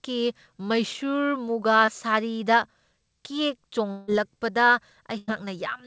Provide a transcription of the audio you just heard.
ꯃꯩꯁꯨꯔ ꯃꯨꯒꯥ ꯁꯥꯔꯤꯗ ꯀꯦꯛ ꯆꯣꯡꯍꯜꯂꯛꯄꯗ ꯑꯩꯍꯥꯛꯅ ꯌꯥꯝꯅ